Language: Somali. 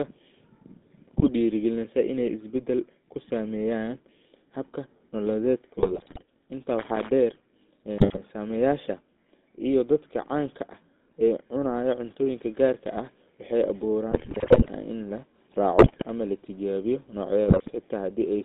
kudirigalineyso inay dadka isbadal kusameyan habka nolaledkoda inta wax deer sameyasha iyo tdadka caanka ah ee cunayo cuntoyinka gaarka ah waxay aburaan daren in araco ama latijabiyo nicyadas hata hadhii